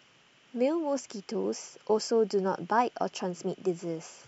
male mosquitoes also do not bite or transmit disease